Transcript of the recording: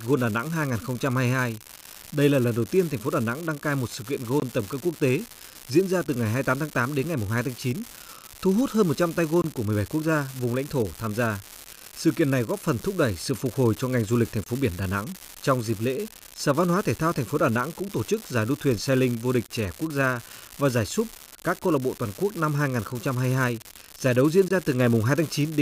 Gôn Đà Nẵng 2022. Đây là lần đầu tiên thành phố Đà Nẵng đăng cai một sự kiện gôn tầm cỡ quốc tế diễn ra từ ngày 28 tháng 8 đến ngày mùng 2 tháng 9, thu hút hơn 100 tay gôn của 17 quốc gia, vùng lãnh thổ tham gia. Sự kiện này góp phần thúc đẩy sự phục hồi cho ngành du lịch thành phố biển Đà Nẵng. Trong dịp lễ, Sở Văn hóa Thể thao thành phố Đà Nẵng cũng tổ chức giải đua thuyền sailing vô địch trẻ quốc gia và giải súp các câu lạc bộ toàn quốc năm 2022. Giải đấu diễn ra từ ngày mùng 2 tháng 9 đến